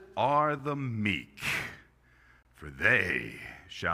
are the meek, for they shall